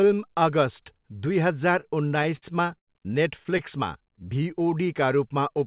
film August दुई हजार उन्नाइसमा नेटफ्लिक्समा भिओडीका रूपमा